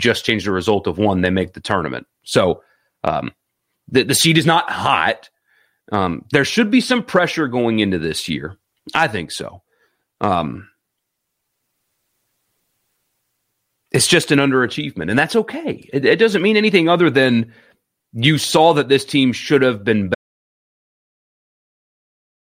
just change the result of one, they make the tournament. So um, the, the seed is not hot. Um, there should be some pressure going into this year. I think so. Um, it's just an underachievement, and that's okay. It, it, doesn't mean anything other than you saw that this team should have been